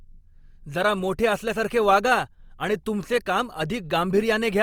जरा मोठे असल्यासारखे वागा आणि तुमचे काम अधिक गांभीर्याने